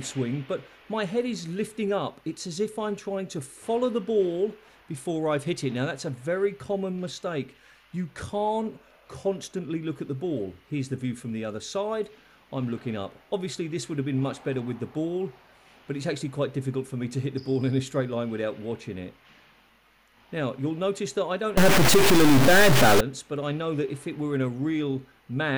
swing, but my head is lifting up. It's as if I'm trying to follow the ball before I've hit it. Now, that's a very common mistake. You can't constantly look at the ball. Here's the view from the other side. I'm looking up. Obviously, this would have been much better with the ball, but it's actually quite difficult for me to hit the ball in a straight line without watching it. Now, you'll notice that I don't have particularly bad balance, but I know that if it were in a real